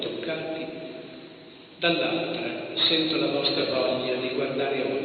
toccati, dall'altra sento la vostra voglia di guardare